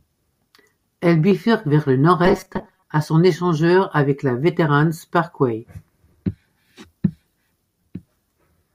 Elle bifurque vers le nord-est à son échangeur avec la Veterans pkwy.